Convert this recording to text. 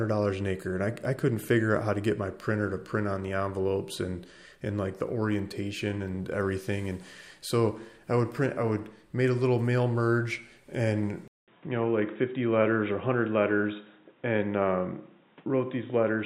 $100 an acre and I, I couldn't figure out how to get my printer to print on the envelopes and and like the orientation and everything and so i would print i would made a little mail merge and you know like 50 letters or 100 letters and um, wrote these letters